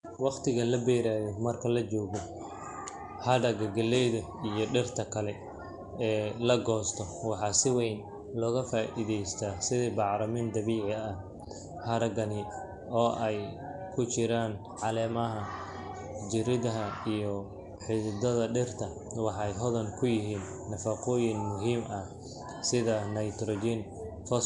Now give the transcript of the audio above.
Waqtiga la beero marka la joogo, hadhaaga galleyda iyo dhirta kale ee la goostay waxaa si weyn looga faa'iidaystaa sidii bacriminta dabiiciga ah. Hadhaagani oo ay ku jiraan caleemaha, jirridaha iyo xididdada dhirta, waxay hodan ku yihiin nafaqooyin muhiim ah sida nitrogen,